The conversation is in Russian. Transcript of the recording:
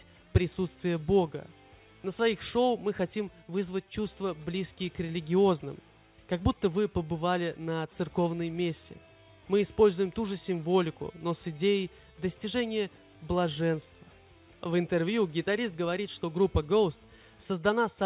присутствие Бога. На своих шоу мы хотим вызвать чувства, близкие к религиозным, как будто вы побывали на церковной мессе. Мы используем ту же символику, но с идеей достижения блаженства. В интервью гитарист говорит, что группа Ghost создана с